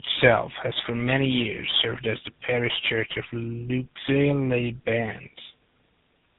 itself has for many years served as the parish church of Luxeuil-les-Bains.